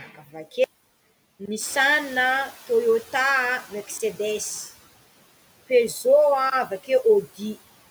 avakeo nissan a, toyota à, mercedes, peugeot, avakeo audi.